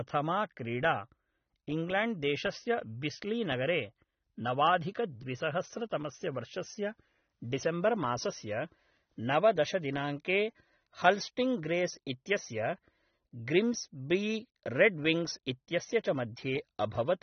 प्रथमा क्रीडा इङ्ग्लाण्ड्देशस्य बिस्लीनगरे नवाधिकद्विसहस्रतमस्य वर्षस्य डिसेम्बर्मासस्य नवदश दिनाङ्के हल् स्टिङ्ग्रेस् इत्यस्य ग्रिम्स् बीरेड्विङ्ग्स् इत्यस्य च मध्ये अभवत्।